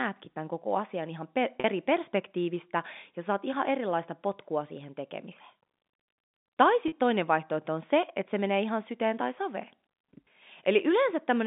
näetkin tämän koko asian ihan per- eri perspektiivistä ja saat ihan erilaista potkua siihen tekemiseen. Tai sitten toinen vaihtoehto on se, että se menee ihan syteen tai saveen. Eli yleensä tämmöinen